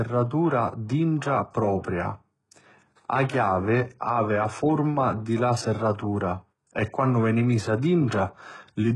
serratura dintra propria, a chiavi avi a furma di la serratura e quannu veni misa dintra, li